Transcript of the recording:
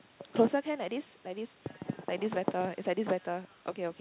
closer can like this like this like this better is like this better okay okay